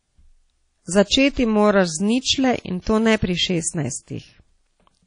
Začeti moraš z ničle, in to ne pri šestnajstih.